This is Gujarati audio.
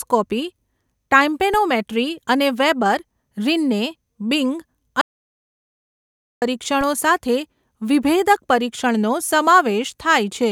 ઓટોસ્કોપી, ટાઇમ્પેનોમેટ્રી અને વેબર, રિન્ને, બિંગ પરીક્ષણો સાથે વિભેદક પરીક્ષણનો સમાવેશ થાય છે.